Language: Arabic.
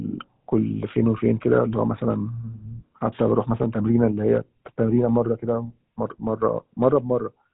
كل فين وفين كده اللي هو مثلا حتى بروح مثلا تمرينه اللي هي تمرينه مره كده مر- مره مره بمره